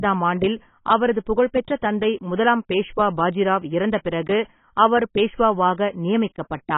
ஆண்டில் அவரது புகழ்பெற்ற தந்தை முதலாம் பேஷ்வா பாஜிராவ் இறந்த பிறகு அவர் பேஷ்வாவாக நியமிக்கப்பட்டார்.